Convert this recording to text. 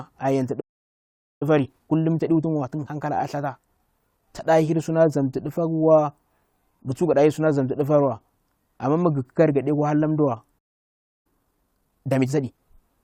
kuchillini aa yanti nɗu fari, kullum mi taɗe wuti ngha wa tun hankala aah tsthahc taɗahir suna zamta nɗufagwa ghu tsuwa gaɗahir suna zamtu nɗu farwa. Amma mighu khi lam gade kwa halla mdawa. Dame tisi aɗi.